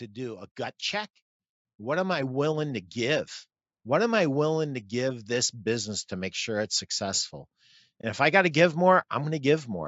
to do a gut check. What am I willing to give? What am I willing to give this business to make sure it's successful? And if I got to give more, I'm going to give more.